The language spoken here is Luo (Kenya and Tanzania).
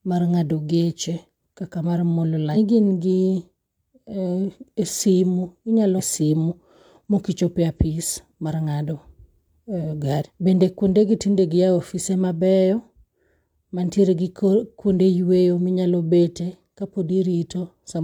mar ng'ado geche kaka mar mololine ka in gi simu inyalo simu mok ochopo e office mar ng'ado gari. Bende kuonde gi tinde giyawo ofise mabeyo mantiere gi kuonde yueyo kapod irito